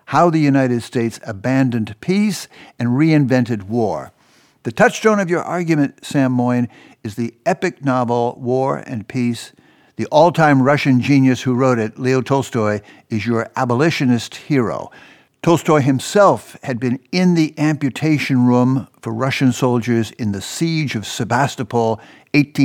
How the United States Abandoned Peace and Reinvented War. The touchstone of your argument, Sam Moyn, is the epic novel War and Peace. The all time Russian genius who wrote it, Leo Tolstoy, is your abolitionist hero. Tolstoy himself had been in the amputation room for Russian soldiers in the siege of Sebastopol,